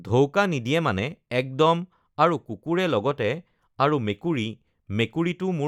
ধৌকা নিদিয়ে মানে একদম আৰু কুকুৰে লগতে আৰু মেকুৰী, মেকুৰীটো